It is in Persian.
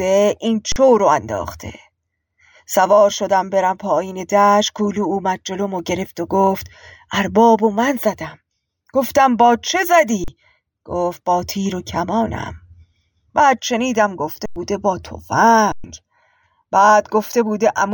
بوده این چو رو انداخته سوار شدم برم پایین دش کولو اومد جلوم و گرفت و گفت ارباب و من زدم گفتم با چه زدی گفت با تیر و کمانم بعد چنیدم گفته بوده با توفنگ بعد گفته بوده